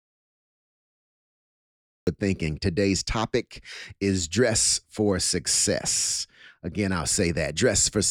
Good Thinking. Today's topic is dress for success. Again, I'll say that dress for